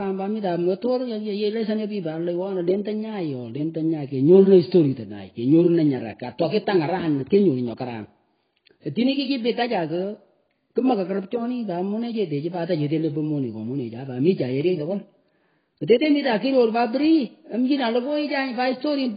pat mitan mwotor kany elesaneh pich pat loh lendah nyayh ooh lenda nyayh kenyorunah historytonay kenyorunah nyarah atokitang aranih kenyoruh nyohkaram atinip kikipitah chankar kimekah kirip chonih pat monechetechih pat atah cheteh pa monekwon monechan pat michah yeteyih tkwul ateteh michah kiror pa free amchinan lekoy chan pa historian